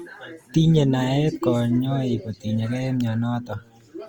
Tinye naet kanyoik kotinyekei mianotok